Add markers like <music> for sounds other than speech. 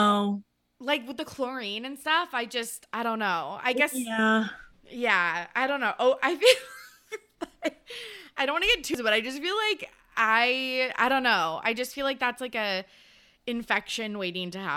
Like with the chlorine and stuff, I just I don't know. I guess Yeah. Yeah, I don't know. Oh, I feel <laughs> I don't want to get too but I just feel like I I don't know. I just feel like that's like a infection waiting to